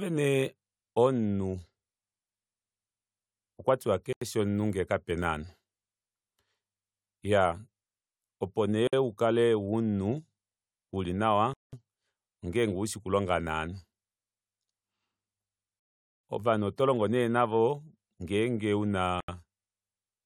shoovene omunhu okwatiwa kfi omunhu ngee kapena ovanhu iyaa opo nee ukale umunhu uli nawa ongenge ushi kulonga novanhu ovanhu otolongo nee navo ngenge una